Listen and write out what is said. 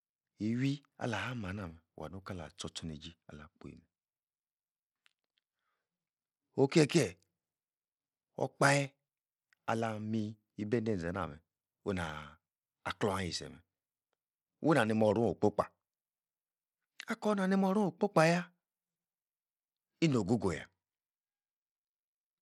iwui alah-ha-mah-nah-meh, wua-nu kala tchor-tchor-neijei ala-kpoi-meh okie-kie okpahe, ala-miyi, e-beidenza-nah-meh, o'h-nah aklornh ah-yiseh meh, wii-nah-ni morrorn-okpo-kpah akor-nah ni morrorhn okpo-kpah-yah, ino-go-go yah